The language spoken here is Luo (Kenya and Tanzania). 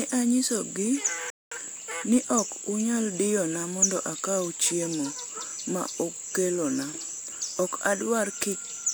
anyisogi ni ok unyal diyona mondo akaw chiemo ma ukelona, ok